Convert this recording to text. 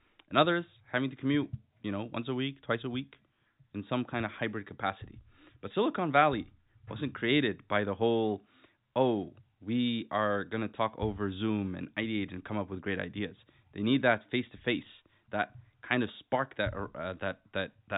and others having to commute, you know, once a week, twice a week, in some kind of hybrid capacity. But Silicon Valley wasn't created by the whole, oh, we are going to talk over Zoom and ideate and come up with great ideas. They need that face to face, that kind of spark that uh, that that that